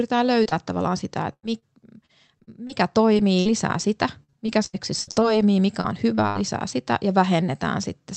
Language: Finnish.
yritetään löytää tavallaan sitä, että mik, mikä toimii, lisää sitä, mikä seksissä toimii, mikä on hyvää, lisää sitä ja vähennetään sitten